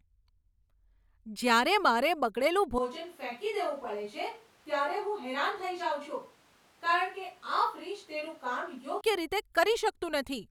જ્યારે મારે બગડેલું ભોજન ફેંકી દેવું પડે છે ત્યારે હું હેરાન થઈ જાઉં છું કારણ કે આ ફ્રિજ તેનું કામ યોગ્ય રીતે કરી શકતું નથી!